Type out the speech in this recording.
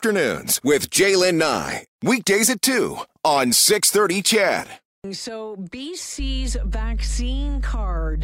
Afternoons with Jalen Nye. Weekdays at 2 on 6.30 CHED. So, BC's vaccine card